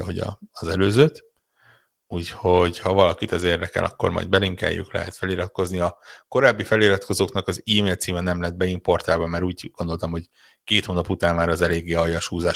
ahogy a, az előzőt. Úgyhogy ha valakit ez érdekel, akkor majd belinkeljük, lehet feliratkozni. A korábbi feliratkozóknak az e-mail címe nem lett beimportálva, mert úgy gondoltam, hogy két hónap után már az eléggé aljas húzás